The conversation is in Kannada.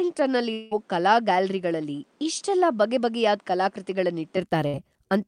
ವಾಷಿಂಗ್ಟನ್ನಲ್ಲಿರೋ ಕಲಾ ಗ್ಯಾಲರಿಗಳಲ್ಲಿ ಇಷ್ಟೆಲ್ಲ ಬಗೆಬಗೆಯಾದ್‌ ಕಲಾಕೃತಿಗಳ್ನಿಟ್ಟಿರ್ತಾರೆ ಅಂತ